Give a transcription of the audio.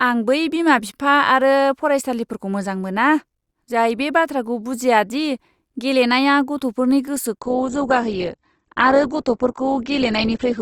आं बै बिमा बिफा आरो फरायसालिफोरखौ मोजां मोना, जाय बे बाथ्राखौ बुजिया दि गेलेनाया गथ'फोरनि गोसोखौ जौगाहोयो आरो गथ'फोरखौ गेलेनायनिफ्राय